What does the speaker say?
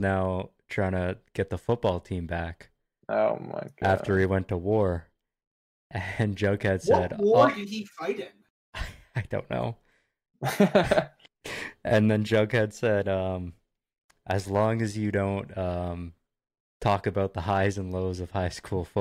now trying to get the football team back. Oh my god! After he went to war, and Jughead said, "What war oh, did he fight in?" I don't know. and then Jughead said, um, "As long as you don't um, talk about the highs and lows of high school